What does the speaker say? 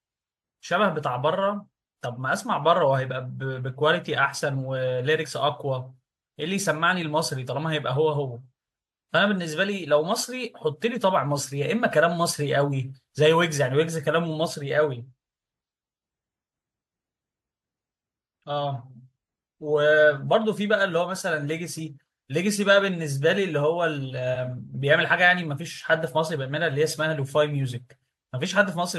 شبه بتاع بره طب ما اسمع بره وهيبقى ب... بكواليتي احسن وليركس اقوى ايه اللي يسمعني المصري طالما هيبقى هو هو فانا بالنسبه لي لو مصري حط لي طبع مصري يا اما كلام مصري قوي زي ويجز يعني ويجز كلامه مصري قوي اه وبرضه في بقى اللي هو مثلا ليجاسي ليجاسي بقى بالنسبه لي اللي هو ال- آم، بيعمل حاجه يعني ما فيش حد في مصر بيعملها اللي هي اسمها لوفاي ميوزك ما فيش حد في مصر